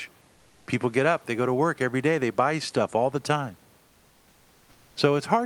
People get up, they go to work every day, they buy stuff all the time. So it's hard